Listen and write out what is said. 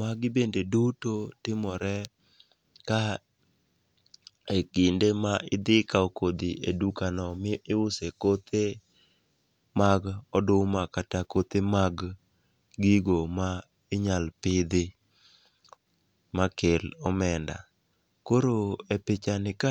magi bende duto timore ka e kinde ma idhi kawo kodhi e dukano miuse kothe mag oduma kata kothe mag gigo ma inyalo pidhi, makel omenda. Koro e pichani